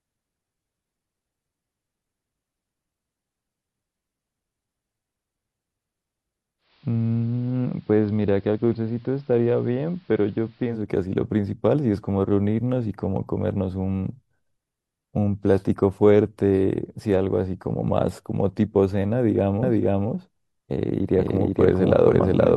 Mm, pues mira que algo dulcecito estaría bien, pero yo pienso que así lo principal sí es como reunirnos y como comernos un un plástico fuerte, si algo así como más, como tipo cena, digamos, eh, iría como por ese lado más o